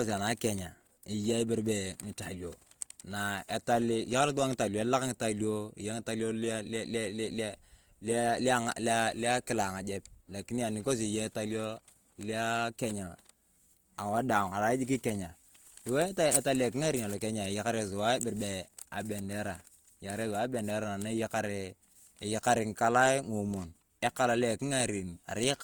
anakenya eyaa ibere bee ngitalio na etal eyakane sua ng’italio eyaa ng’italio lelea kilaa ang’ajep lakinii anikosi eyaa ng’italio lua akenya awadaang arai jik kenya sua etal lo eking’aren alokenya, eyakare sua ibere bee abemdera eyakare sua abendera na eyakarii ng’ikalaa nguomon elaa lo eking’aren arai